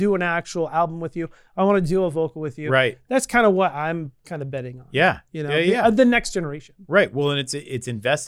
do an actual album with you. I want to do a vocal with you. Right. That's kind of what I'm kind of betting on. Yeah. You know. Yeah. yeah. The, uh, the, next generation. Right. Well, and it's it's investing